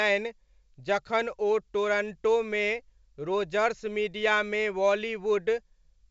कयलनि जखन ओ टोरण्टोमे रोजर्स मीडियामे बॉलीवुड